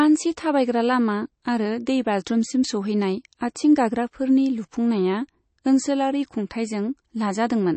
मानसि थाबायग्रा लामा आरो दैबाज्रुमसिम सौहैनाय आथिं गाग्राफोरनि लुफुंनाया ओनसोलारि खुंथायजों लाजादोंमोन।